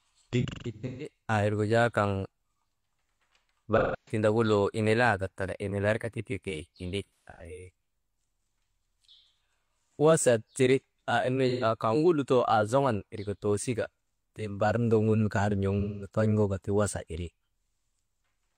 likey tindi aa irgu jaa kaŋ barik tindagu loo inilaandak taka inilar ka ta likey tindi aa iri, wasa tiri aa irnu jaa kaŋgu lutoo azoŋan wir ka toosika ti bar ndogun kar n̰ogu ton̰goka ti, wasa iri,